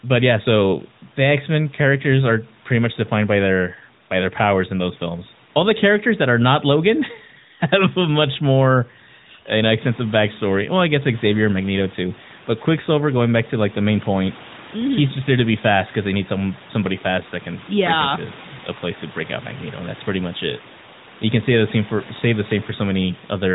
but yeah, so the X Men characters are pretty much defined by their by their powers in those films all the characters that are not Logan have a much more you know extensive backstory. Well, I guess Xavier and Magneto too, but Quicksilver going back to like the main point, mm-hmm. he's just there to be fast because they need some somebody fast that can yeah. break into a place to break out Magneto, and that's pretty much it. You can say the same for say the same for so many